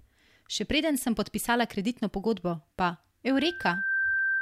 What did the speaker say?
Še preden sem podpisala kreditno pogodbo, pa, eureka!